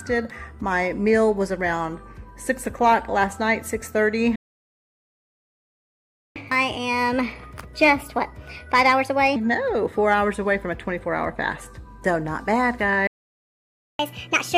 my meal was around 6 o'clock last night 6:30. I am just what five hours away no four hours away from a 24 hour fast so not bad, guys. Not sure